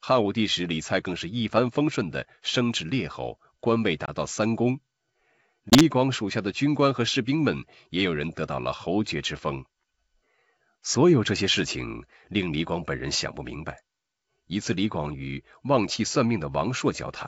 汉武帝时李蔡更是一帆风顺的升至列侯，官位达到三公。李广属下的军官和士兵们也有人得到了侯爵之封。所有这些事情令李广本人想不明白。一次，李广与忘气算命的王朔交谈，